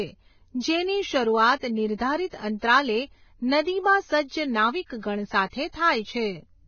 જેની શરૂઆત નિર્ધારિત અંતરાલે નદીમાં સજ્જ નાવિકગણ સાથે થાય છે.